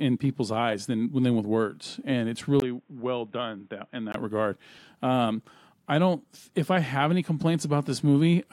in people's eyes than than with words, and it's really well done that, in that regard. Um, I don't. If I have any complaints about this movie,